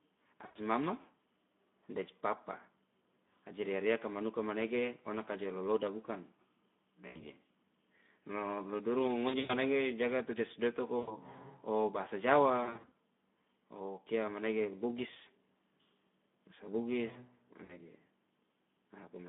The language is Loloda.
aji mama, de aji papa, aji ria- riaka manuka manege ona ka jo loloda bukang nege, lo lo duru ngoji manege jaga to ja si dotoko o bahasa jawa, o kia manege bugis, bahasa bugis, manege nako